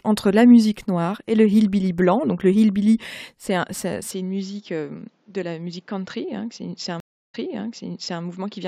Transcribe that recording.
entre la musique noire et le hillbilly blanc. Donc le hillbilly, c'est une musique euh, de la musique country, hein, c'est un mouvement qui vient